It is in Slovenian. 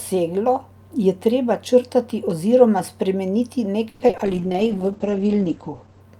doseglo, je treba črtati oziroma spremeniti nekaj alinej v pravilniku.